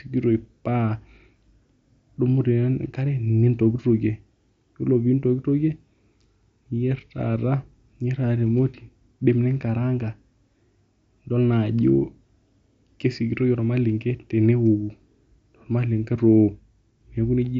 pa idumu taa enkare nintokitokie, ore pintokitokie niyier taata temoti indimbninkaranga nidol ajo kesikitoi ormalenge teninkato, neaku nejia